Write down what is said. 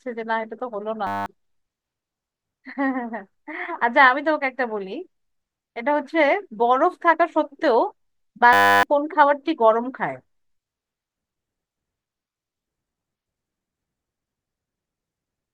যে না এটা তো হলো না আচ্ছা আমি তোমাকে একটা বলি এটা হচ্ছে বরফ থাকা সত্ত্বেও বাঙালি কোন খাবারটি গরম খায়